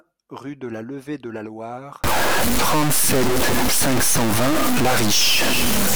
rue de la Levée de la Loire, trente-sept, cinq cent vingt, La Riche